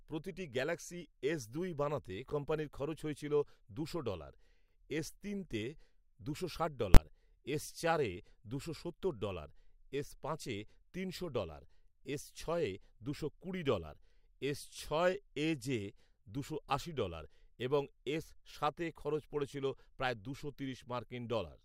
প্রতিটি Galaxy S দুই বানাতে কোম্পানির খরচ হয়েছিল দুশো ডলার, এস তিন তে দুশো ষাট ডলার, এস চারে দুশো সত্তর ডলার, এস পাঁচে তিনশো ডলার, এস ছয়ে দুশো কুড়ি ডলার, এস ছয় এজে দুশো আশি ডলার এবং এস সাতে খরচ পড়েছিল প্রায় দুশো তিরিশ মার্কিন ডলার